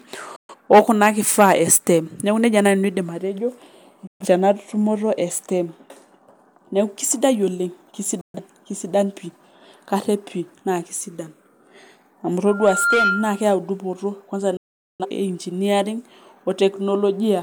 oo kuna nkifaa e STEM[c] naaku neja naa nai nanu aidim atejo eipirta ena nkitumoto e STEM naaku kesidai oleng, kesidan karep p[ii naa kesidan amu itodua STEM ] naa keyau dupoto kwansa tena e engineering o teknolojia